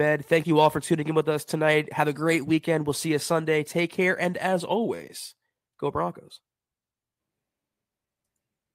bed. Thank you all for tuning in with us tonight. Have a great weekend. We'll see you Sunday. Take care. And as always, go Broncos.